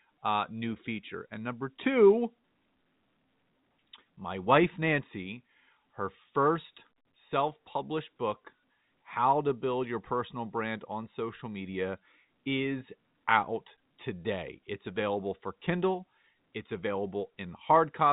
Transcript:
uh, new feature. And number two, my wife Nancy her first self published book, How to Build Your Personal Brand on Social Media, is out today. It's available for Kindle, it's available in hard